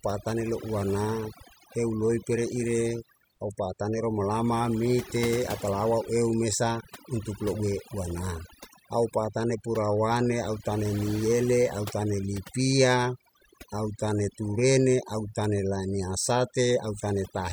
pa'a tane lo'u wana eu loi pere ire au pa'a tane roma lama mite apalawa eu mesa untuk lo'ue uana au pa'a tane pura wane au tane miyele au tane lipia au tane turene au tane lane hasate au tane